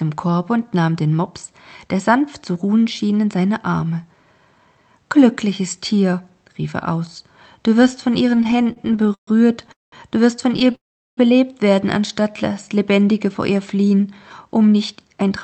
dem Korb und nahm den Mops, der sanft zu ruhen schien, in seine Arme. Glückliches Tier, rief er aus, du wirst von ihren Händen berührt, du wirst von ihr belebt werden, anstatt das Lebendige vor ihr fliehen, um nicht ein